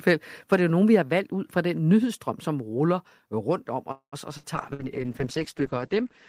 tilfælde, for det er jo nogen, vi har valgt ud fra den nyhedsstrøm, som ruller øh, rundt om os, og så tager vi en, en 5-6 stykker af dem,